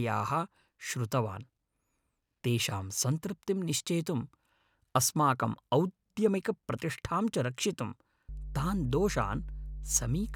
श्रुतवान्। तेषां सन्तृप्तिं निश्चेतुं, अस्माकं औद्यमिकप्रतिष्ठां च रक्षितुं तान् दोषान् समीकर्तुम्